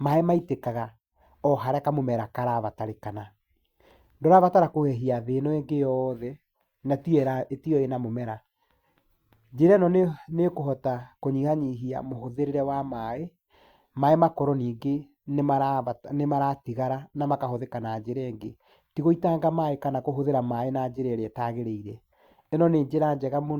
maĩ maitĩkaga o harĩa kamũmera karabatarĩkana, ndũrabara kũhehia thĩ ĩno ĩngĩ yothe na tiyo ĩrĩ na mũmera, njĩra ĩno nĩĩkũhota kũnyihanyihia maĩ, maĩ makorwo nĩngĩ nĩmaratigara na makahũthĩka na njĩra ĩngĩ, ti gũitanga maĩ kana kũhũthĩra maĩ na njĩra ĩrĩa ĩtagĩrĩire, ĩno nĩ njĩra njega